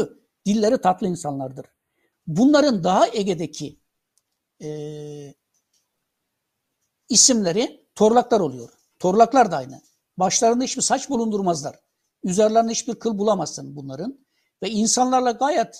dilleri tatlı insanlardır. Bunların daha Ege'deki e, isimleri torlaklar oluyor. Torlaklar da aynı. Başlarında hiçbir saç bulundurmazlar. Üzerlerinde hiçbir kıl bulamazsın bunların. Ve insanlarla gayet